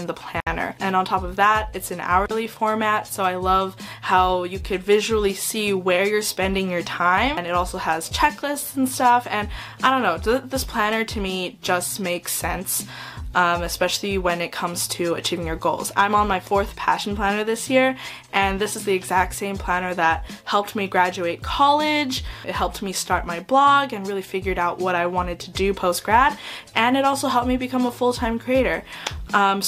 in the planner. And on top of that, it's an hourly format, so I love how you could visually see where you're spending your time. And it also has checklists and stuff, and I don't know, th this planner to me just makes sense um, especially when it comes to achieving your goals. I'm on my fourth passion planner this year, and this is the exact same planner that helped me graduate college, it helped me start my blog, and really figured out what I wanted to do post grad, and it also helped me become a full time creator. Um,